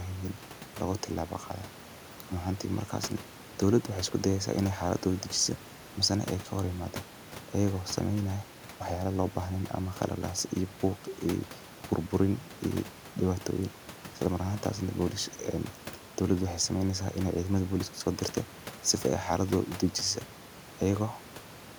baahan yin loogu tilaa baaqada. Runaantii markaasna dowladu waxay isku daysaa inay xaaladu dijiisa maasna ay ka horeymaadeen. Ayagoo sameynayo waxyaalo loo baahnayn ama kheiri illahi se iyo booq bur burin iyo dhibaatoyin. Sidoo maran taas intuu booliis dawladda waxay sameynaysaa inay cidmaad booliiska soo dirto si fa iyo xaaladu dijiisa. Ayago